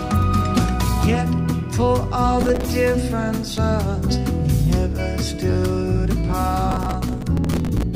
all the different sons we stood apart.